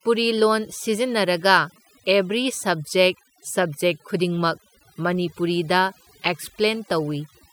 ꯂꯣꯟ ꯁꯤꯖꯤꯟꯅꯔꯒ every subject subject ꯈꯨꯗꯤꯡꯃꯛ ꯃꯅꯤꯄꯨꯔꯤꯗ ꯑꯦꯛꯁꯄ꯭ꯂꯦꯟ ꯇꯧꯢ,